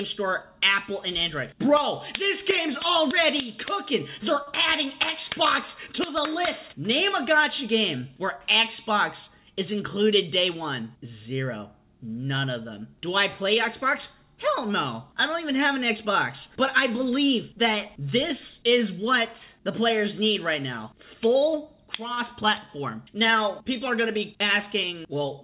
Store, Apple, and Android. Bro, this game's already cooking. They're adding Xbox to the list. Name a gacha game where Xbox is included day one. Zero. None of them. Do I play Xbox? Hell no. I don't even have an Xbox. But I believe that this is what the players need right now. Full cross-platform. Now, people are going to be asking, well,